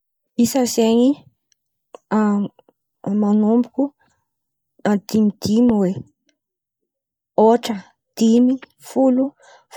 Isa zen̈y manomboko amin̈'ny dimy dimy oe ôhatra dimy folo,